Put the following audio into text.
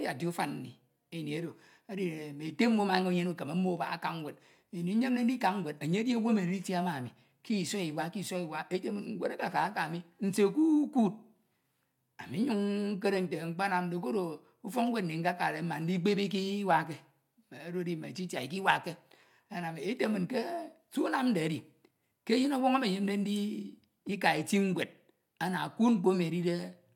ati ufan nni ini oro Ete mmo amanyin enyene. ukeme mmo abak aka nwed ini nyemde ndika nwed enye edi owu enu edide editie ma ami ke isoi iwa. ke isọi iwa ete min nwed eke aka akaka mi nse ke ukuud? Ami nnyin nkere nte mkpanamde koro ufọk nni. nkekude mme andikpep ikewakke oro edi mme uicha ikiwakke ete min se unamde edi ke eyinọñwọñ eyemde. ndika eti nwed ana ekuud mkpo enu adide